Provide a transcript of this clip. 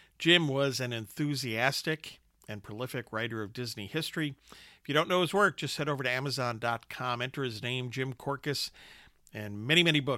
Jim was an enthusiastic and prolific writer of Disney history. If you don't know his work, just head over to Amazon.com, enter his name, Jim Korkis, and many, many books